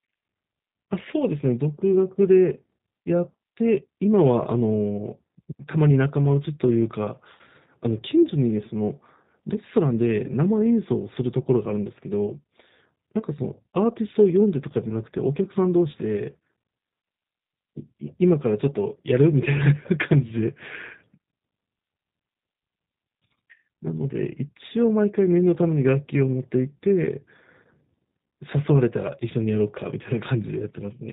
あ、そうですね、独学でやって、今はあの、たまに仲間内というか、あの、近所にね、その、レストランで生演奏をするところがあるんですけど、なんかその、アーティストを読んでとかじゃなくて、お客さん同士で、い今からちょっとやるみたいな 感じで、なので、一応毎回念のために楽器を持っていて、誘われたら一緒にやろうか、みたいな感じでやってます